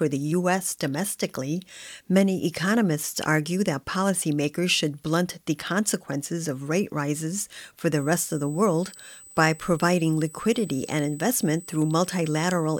the U.S. domestically, many economists argue that policymakers should blunt the consequences of rate rises for the rest of the world by providing liquidity and investment through multilateral